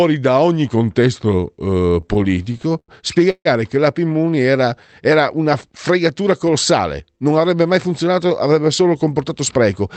fuori da ogni contesto eh, politico, spiegare che l'app Immuni era, era, una fregatura colossale, non avrebbe mai funzionato, avrebbe solo comportato spreco,